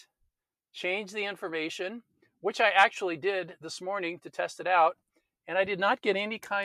change the information, which I actually did this morning to test it out. And I did not get any kind